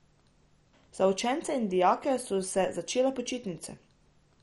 Za učence in dijake so se začele počitnice.